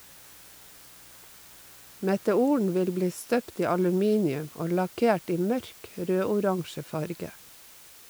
Meteoren vil bli støpt i aluminium og lakkert i mørk rød-oransje farge.